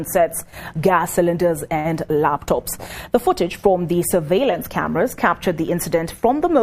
sets, gas cylinders and laptops. The footage from the surveillance cameras captured the incident from the